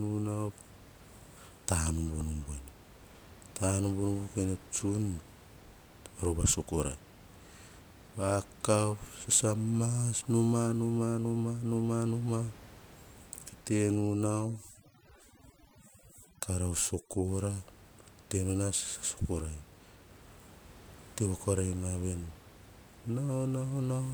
nau, tanumbu numbu en. Tanumbu kene tsun, rovva so ko rai. Vakav, noma, noma, tete nu nau, karaus sa kora tena, nas sa korai, tewa korai na veni, nau, nau,